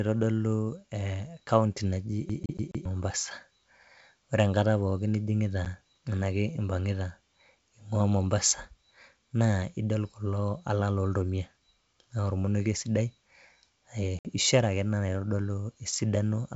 loitodolu eh, kaunti naji Mombasa. Ore enkata pookin nijing'ita enake impang'ita enake impang'ita ing'ua mombasa naa idol kulo ala loltomia naa ormonokie sidai eh, ishara ake ena naitodolu esidano